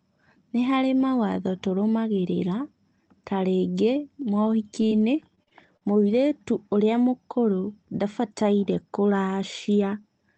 nĩharĩ mawatho tũrũmagĩrĩra, tarĩngĩ, mohikinĩ, mũirĩtu ũrĩa mũkũrũ, ndabataire kũracia,